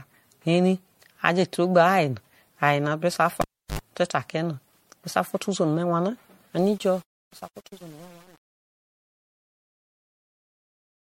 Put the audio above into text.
eri a je te egbe aye na, aye ne be sa fa ate̠ ta kie̠ no a sa fa ofo̠ uzo na me wana? Ani ijo me sa fa oto̠ uzo na whe̠ wana ha, oto̠ uzo na no whe̠ wana e̠re̠ a re tai?